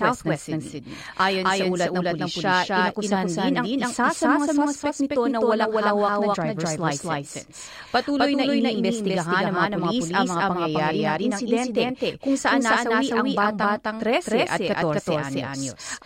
southwest ng Sydney. Ayon sa ulat ng pulisya, inakusahan din ang isa sa mga suspect nito na walang hawak na driver's license. Patuloy na iniimbestigahan ng mga pulis ang mga pangyayari ng insidente kung saan nasawi ang batang 13 at 14 anyos.